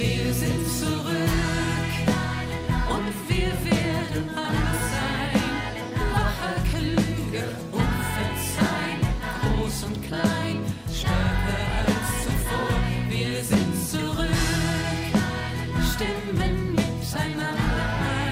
sind zurück und wir werden eins sein, wacher, klüger und verzeihen, groß und klein, stärker als zuvor. Wir sind zurück, stimmen miteinander